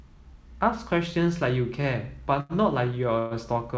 ask questions like you care but not like you're a stalker